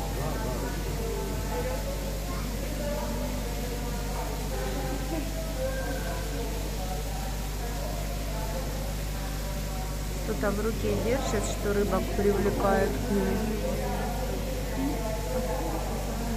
Кто-то в руке держит, что рыбок привлекает к ним.